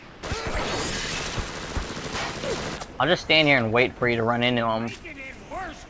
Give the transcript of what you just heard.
I'll just stand here and wait for you to run into him.